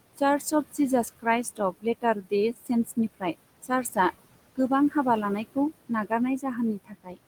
church of Jesus Christ of Latter Day सेन्ट्सनिफ्राय चार्चआ गोबां हाबा लानायखौ नागारनाय जाहोननि थाखाय